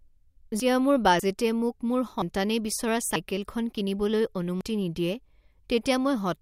যেতিয়া মোৰ বাজেটে মোক মোৰ সন্তানে বিচৰা চাইকেলখন কিনিবলৈ অনুমতি নিদিয়ে তেতিয়া মই